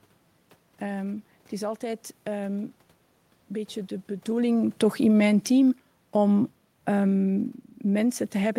Ehm, het is altijd een beetje de bedoeling, toch in mijn team, om mensen te hebben in het